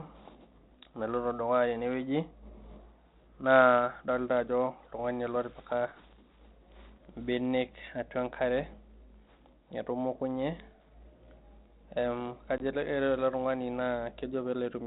naloito dukuya tewueji naa adolta ajo oltung'ani ele otipika imbenek atua enkare etumukunye ehm kajo ele ore ele tung'ani naa kejo peelo aitumia